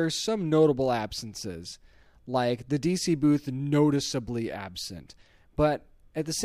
are some notable absences, like the DC booth noticeably absent. But at the